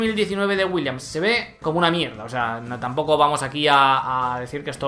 2019 de Williams. Se ve como una mierda, o sea, tampoco vamos aquí a decir que esto